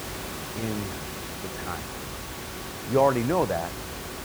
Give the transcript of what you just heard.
in the time. You already know that.